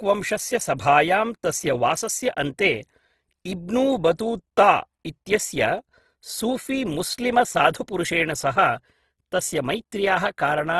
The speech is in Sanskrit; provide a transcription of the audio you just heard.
वंशस्य सभायां तस्य वासस्य अन्ते, इब्न् बतूत्ता इत्यस्य सूफी मुस्लिमसाधुपुरुषेण सह तस्य मैत्र्याः कारणात्